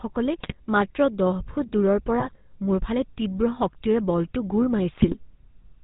মাত্ৰ দহ ফুট দূৰৰ পৰা মোৰ ফালে তীব্ৰ শক্তিৰে বলটো গোৰ মাৰিছিল